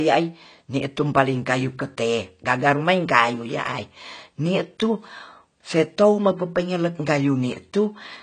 yai ni tu paling kayu kete gaga rumai kayu ya ae ni tu seto mepepe ngelek kayuni tu